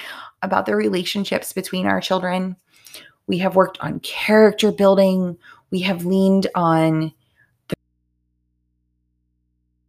about the relationships between our children we have worked on character building. We have leaned on the Galatians.